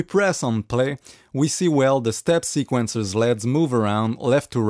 press on play, we see well the step sequencer's LEDs move around left to